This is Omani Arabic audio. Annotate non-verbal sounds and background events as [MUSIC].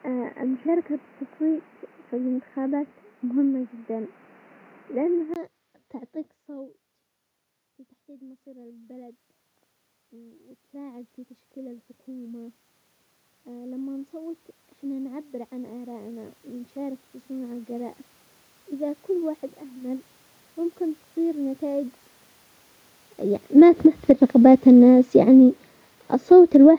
[HESITATION] المشاركة في التصويت في الانتخابات مهمة جدا، لانها تعطيك صوت في تحديد مصير البلد، وتساعد في تشكيل الحكومة، [HESITATION] لما نصوت احنا نعبر عن اراءنا و نشارك في صنع القرار، اذا كل واحد اهمل ممكن تصير نتائج ما تمثل رغبات الناس يعني الصوت الواحد